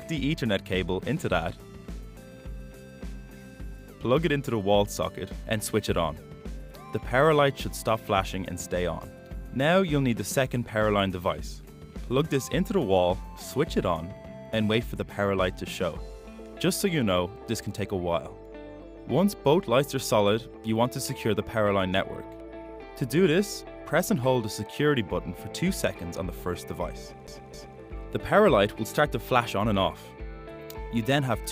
the Ethernet cable into that, plug it into the wall socket and switch it on. The power light should stop flashing and stay on. Now you'll need the second Powerline device. Plug this into the wall, switch it on, and wait for the power light to show. Just so you know, this can take a while. Once both lights are solid, you want to secure the Powerline network. To do this, press and hold the security button for 2 seconds on the first device. The power light will start to flash on and off. You then have